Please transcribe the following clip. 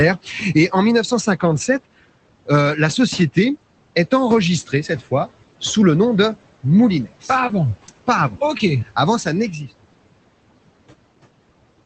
Et en 1957, euh, la société est enregistrée cette fois sous le nom de Moulinex. Pas avant pas avant. Ok. Avant, ça n'existe pas. Et entre-temps, vous avez Jean Mantelet qui a doté